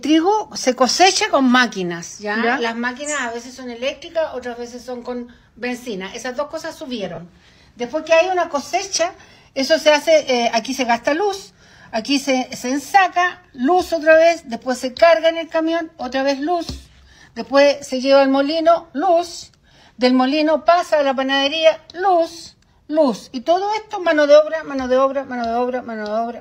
trigo se cosecha con máquinas, ¿ya? Las máquinas a veces son eléctricas, otras veces son con benzina. Esas dos cosas subieron. Después que hay una cosecha, eso se hace, eh, aquí se gasta luz, Aquí se, ensaca, luz otra vez, después se carga en el camión, otra vez luz, después se lleva al molino, luz, del molino pasa a la panadería, luz, luz. Y todo esto, mano de obra, mano de obra, mano de obra, mano de obra,